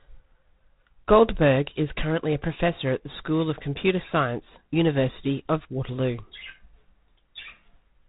Goldberg is currently a professor at the School of Computer Science, University of Waterloo.